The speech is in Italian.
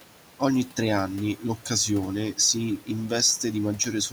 Ogni tre anni l'occasione si investe di maggiore